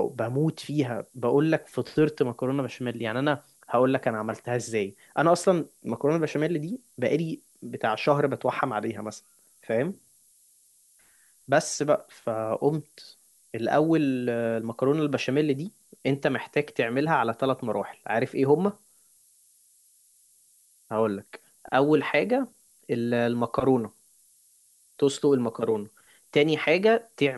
بموت فيها بقول لك فطرت مكرونه بشاميل يعني انا هقول لك انا عملتها ازاي انا اصلا المكرونه بشاميل دي بقالي بتاع شهر بتوحم عليها مثلا فاهم بس بقى فقمت الاول آه، المكرونه البشاميل دي انت محتاج تعملها على ثلاث مراحل عارف ايه هما هقول لك اول حاجه ال- المكرونه تسلق المكرونة تاني حاجة